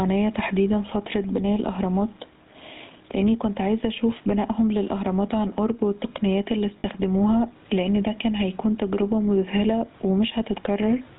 تحديدا فتره بناء الاهرامات لاني كنت عايزه اشوف بنائهم للاهرامات عن قرب والتقنيات اللي استخدموها لان دا كان هيكون تجربه مذهله ومش هتتكرر،